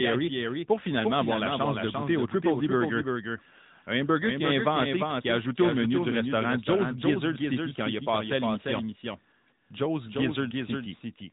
Guy Fieri, pour finalement avoir la chance de goûter au Triple D Burger. Un hamburger qu'il a inventé puis qui a ajouté au menu du restaurant Joe's Gizzard City quand il a passé à l'émission. Joe's Gizzard City.